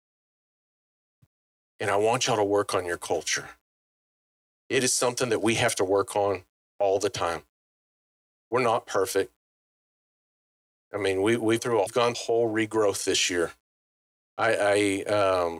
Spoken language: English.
And I want y'all to work on your culture. It is something that we have to work on all the time. We're not perfect. I mean, we, we've gone through a whole regrowth this year. I, I um,